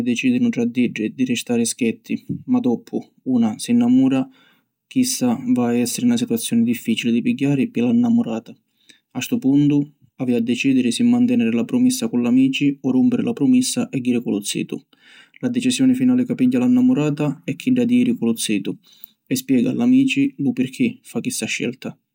decidinu tra d’iddi di ristari schetti ma doppu una si nnamura, chissa va a essiri na situazioni difficili di pigghiari pi la nnamurata. A ‘stu puntu havi a decidiri si manteniri la prumissa cu l’amici o rumpiri la prumissa e jiri cu lu zitu. La decisioni finali ca pigghia la nnamurata e chidda di jiri cu lu zitu e spiega a l’amici lu pirchì fa chissa scelta.